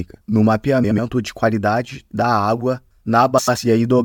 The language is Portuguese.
no mapeamento de qualidade da água na bacia